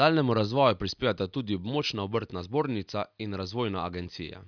nadaljnjemu razvoju prispevata tudi območna obrtna zbornica in razvojna agencija.